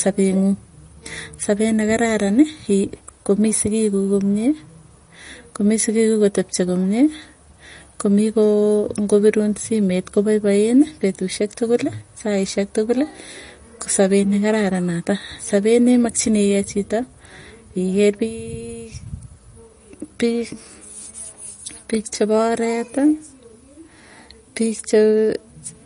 sapee nguung, sapet nekararani komii sikiik kuuk komie, komii sigiik kuuk kotepche komie. Komii ngopirun simet kopaipaen petusyek tukuli, saisyek tukuli, sapet nekararan notok. Sapet nemakchini kei chito ikatii piik chepo oreti piik che